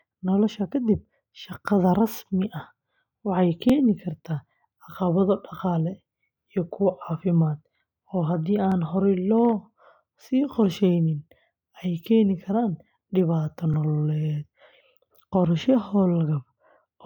nolosha kadib shaqada rasmi ah waxay keeni kartaa caqabado dhaqaale iyo kuwo caafimaad oo haddii aan horey loo sii qorsheyn ay keeni karaan dhibaato nololeed. Qorshe hawlgab